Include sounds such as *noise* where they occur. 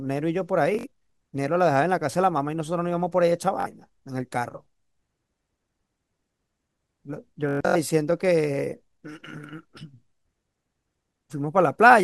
Nero y yo por ahí, Nero la dejaba en la casa de la mamá y nosotros nos íbamos por ahí a echar vaina en el carro. lo- Yo le estaba diciendo que *clears throat* fuimos para la playa,